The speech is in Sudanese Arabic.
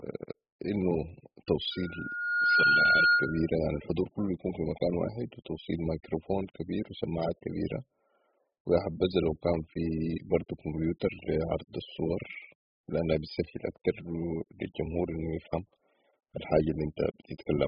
انو توصيل سمعاعات كبيره يعني الحضور كلو يكون في مكان واحد وتوصيل مايكرفون كبير وسمعاعات كبيره وياحبذا لو كان في برضو كمبيوتر لي عرض الصور لإنها بتسهل اكتر لي الجمهور انو يفهم الحاجة الانت بتتكلم